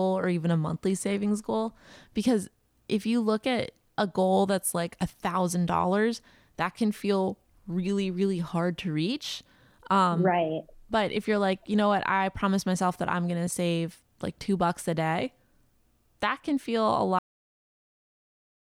goal or even a monthly savings goal. Because if you look at a goal that's like a thousand dollars, that can feel really, really hard to reach. Um, right. But if you're like, you know what, I promise myself that I'm gonna save like two bucks a day, that can feel a lot